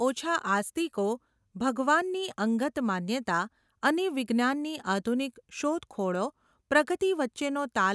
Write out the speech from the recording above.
ઓછા આસ્તિકો, ભગવાનની અંગત માન્યતા, અને વિજ્ઞાનની આઘુનિક શોધખોળો, પ્રગતિ વચ્ચેનો